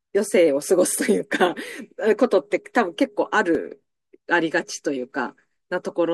余生を過ごすというか、ことって多分結構ある、ありがちというか、なところ